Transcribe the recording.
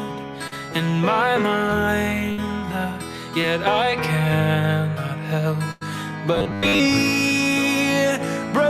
in my mind that yet I cannot help but be